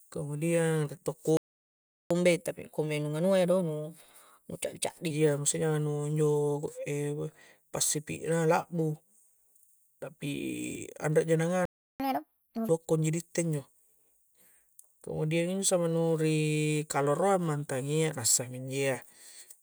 kemudian re' to kombe' tapi kombeng' nu nganua' iya do', nu' ca'di-ca'di ya, nu' seng' nganu' injo' e' passipi'na la'bu' tapi' anreja' nu nganu' ya do', nu' dokkong ji di'itte injo' kemudian injo samanganu' ri' kaloroa mantangi' nassa'mi injo' ya